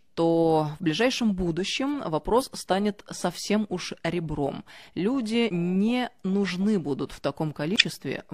что в ближайшем будущем вопрос станет совсем уж ребром. Люди не нужны будут в таком количестве